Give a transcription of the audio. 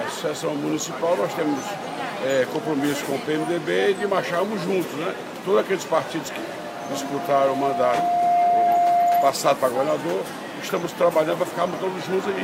sucessão municipal, nós temos é, compromisso com o PMDB de marcharmos juntos, né? Todos aqueles partidos que disputaram o mandato o passado para governador, estamos trabalhando para ficarmos todos juntos e